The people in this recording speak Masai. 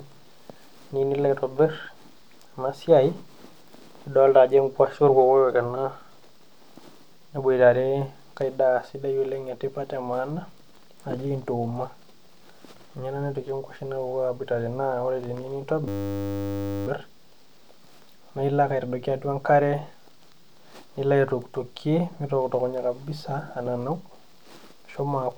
niyieu nilo aitobir ena siai, ildolta ajo enkuashe olkoyoyo ena neboitare enkae daa sidai oleng' etipat emaana naji ntooma ninye ena nagira aboitare naa teniyieu nintobir naa ilo ake aitdoiki atua enkare, nilo aitokitokie nitokitokunye kabisa ananau ishomo